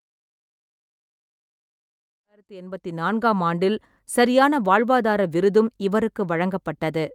Ramon Magsaysay விருதும், ஆயிரத்து தொள்ளாயிரத்து எண்பத்து நான்காம் ஆண்டில் சரியான வாழ்வாதார விருதும் இவருக்கு வழங்கப்பட்டது.